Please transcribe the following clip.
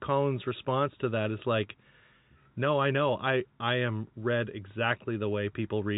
Colin's response to that is like, "No, I know, I I am read exactly the way people read